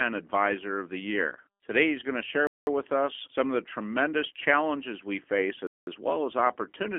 Advisor of the Year. Today, he's going to share with us some of the tremendous challenges we face, as well as opportunities